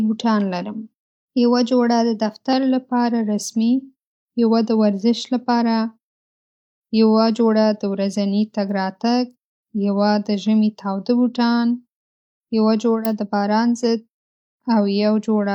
بوټان لرم. یوه جوړه د دفتر لپاره رسمي، یوه د ورزش لپاره، یوه د ورځني تګ راتګ، یوه جوړه د ژمي تاوده بوټان، یوه جوړه د باران ضد، او یو جوړه